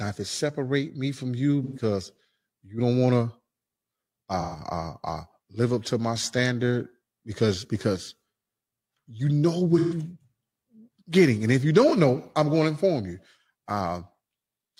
Now, if it separate me from you because you don't want to uh, uh, uh, live up to my standard, because because you know what you getting, and if you don't know, I'm going to inform you. Uh,